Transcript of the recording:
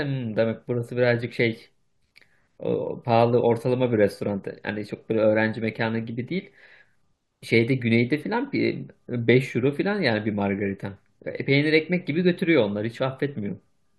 "Hmm, demek burası birazcık şey o, pahalı ortalama bir restoran. Yani çok böyle öğrenci mekanı gibi değil. Şeyde güneyde filan bir 5 euro filan yani bir margarita. E, peynir ekmek gibi götürüyor onlar hiç affetmiyor.